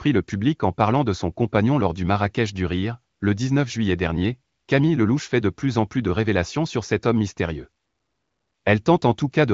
le public en parlant de son compagnon lors du Marrakech du Rire, le 19 juillet dernier, Camille Lelouch fait de plus en plus de révélations sur cet homme mystérieux. Elle tente en tout cas de